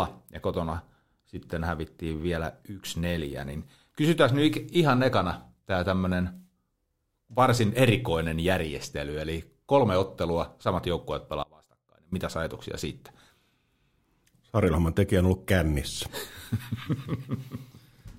2-0 ja kotona sitten hävittiin vielä 1-4. Niin kysytään nyt ihan ekana tämä tämmöinen varsin erikoinen järjestely. Eli kolme ottelua, samat joukkueet pelaa mitä ajatuksia siitä? Sarilahman tekijä on ollut kännissä.